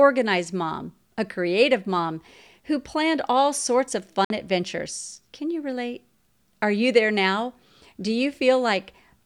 organized mom, a creative mom who planned all sorts of fun adventures. Can you relate? Are you there now? Do you feel like